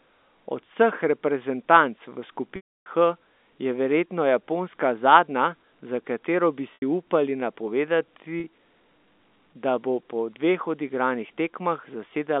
Od vseh reprezentanc v skupini H je verjetno japonska zadnja, za katero bi si upali napovedati, da bo po dveh odigranih tekmah zasedala